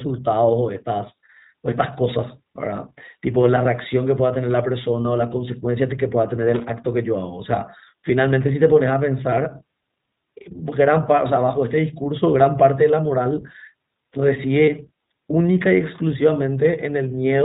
resultados o estas, o estas cosas, ¿verdad? Tipo, la reacción que pueda tener la persona o las consecuencias que pueda tener el acto que yo hago. O sea, finalmente si te pones a pensar, gran parte, o sea, bajo este discurso, gran parte de la moral reside única y exclusivamente en el miedo